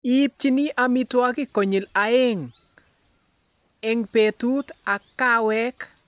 Ipchiini amitwoogik koonyil aeng' ing' peetut, ak kaaweek